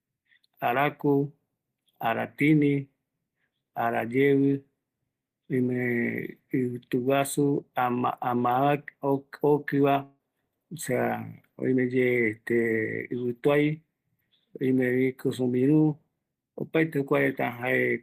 arakuvo, iroiu, arayevi, iviyuguaju, ivituai, ama, kujumiru, arayajoi,